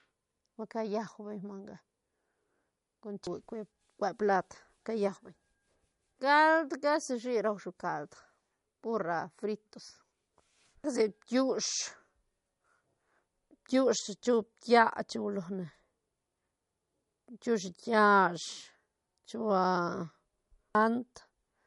ba cayau beñ manga cue plat cayau beñ cald cashi uishi raushi cald pur fritos si bkiush- bkiush chu ptia chu lone chu shiit kiash chua